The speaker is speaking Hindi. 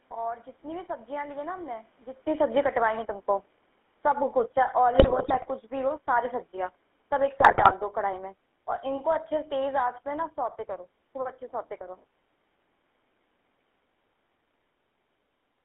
और जितनी भी सब्जियां ली है ना हमने जितनी सब्जी कटवाई है तुमको सब कुछ चाहे ऑलिव हो चाहे कुछ भी हो सारी सब्जियां सब एक साथ डाल दो कढ़ाई में और इनको अच्छे से तेज आंच पे ना सौते करो खूब अच्छे से सौते करो